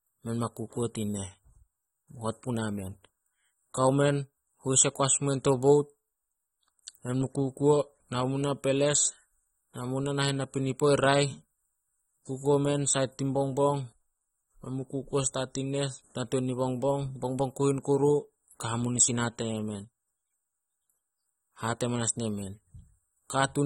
me ma kukuo tin neh, hot puna men. Kao men, hois e koas pumen to boat, men mu kukuo, nao mu nah peles, nao mu nah nahen napinipo i raeh. Kukuo men sait tin Bongbong, men mu kukuo stat tin neh na tuan nin Bongbong. Bongbong kuhin kuru, kan hamunisin hate nemen, hate manas nemen, katuun